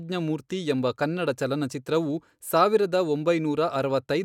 ಸರ್ವಜ್ಞಮೂರ್ತಿ ಎಂಬ ಕನ್ನಡ ಚಲನಚಿತ್ರವು, ಸಾವಿರದ ಒಂಬೈನೂರ ಅರವತ್ತೈದರಲ್ಲಿ